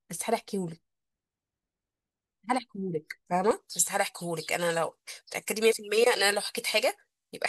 استحاله احكيه لك استحاله احكيه لك فاهمه استحاله احكيه لك انا لو متاكده 100% ان انا لو حكيت حاجه يبقى